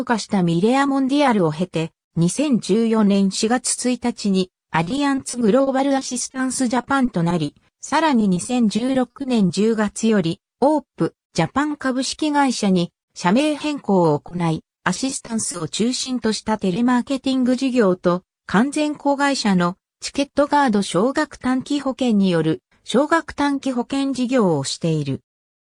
化したミレアモンディアルを経て、2014年4月1日にアリアンツグローバルアシスタンスジャパンとなり、さらに2016年10月より、オープ、ジャパン株式会社に社名変更を行い、アシスタンスを中心としたテレマーケティング事業と完全子会社のチケットガード少額短期保険による少額短期保険事業をしている。